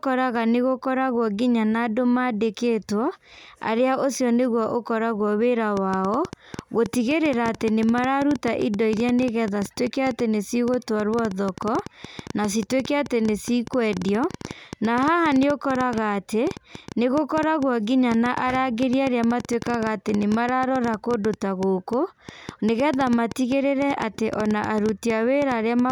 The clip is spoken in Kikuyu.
ũkoraga nĩ gũkoragwo nginya na andũ mandĩkĩtwo, arĩa ũcio nĩguo ũkoragwo wĩra wao, gũtigĩrĩra atĩ nĩ mararuta indo iria nĩ getha cituĩke atĩ nĩ cigũtwarwo thoko, na cituĩke atĩ nĩ cikwendio, na haha nĩ ũkoraga atĩ, nĩ gũkoragwo nginya na arangĩri arĩa matuĩkaga nĩ mararora kũndũ ta gũkũ, nĩ getha matigĩrĩre atĩ ona aruti awĩra arĩa